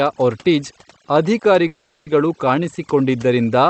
Ortiz, ಅಧಿಕಾರಿಗಳು ಕಾಣಿಸಿಕೊಂಡಿದ್ದರಿಂದ